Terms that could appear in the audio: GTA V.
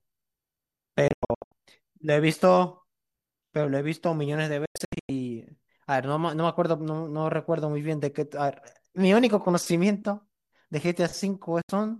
pero lo he visto, pero lo he visto millones de veces y, a ver, no, me- no me acuerdo, no, no recuerdo muy bien de qué, a ver, mi único conocimiento de GTA V son